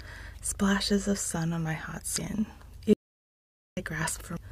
Splashes of sun on my hot skin, I grasp for